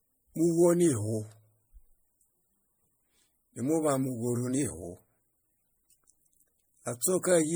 múġo nihu, numuḃamuġoru nihu. Aśo káġie